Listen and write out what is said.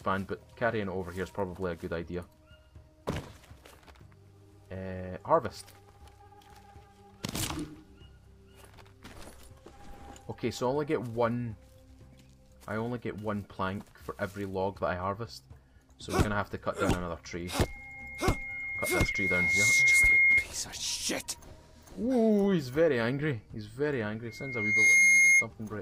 expand, but carrying it over here is probably a good idea. Uh, harvest. Okay, so I only get one... I only get one plank for every log that I harvest. So we're going to have to cut down another tree. That's tree down here. Stupid piece of shit! Ooh, he's very angry. He's very angry. Sends a wee bit at me when something